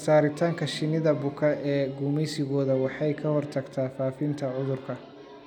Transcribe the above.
saaritaanka shinnida buka ee gumeysigooda waxay ka hortagtaa faafitaanka cudurka.